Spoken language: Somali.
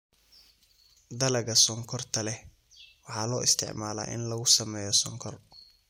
Dalagga sonkorta leh waxaa loo isticmaalaa in lagu sameeyo sonkor.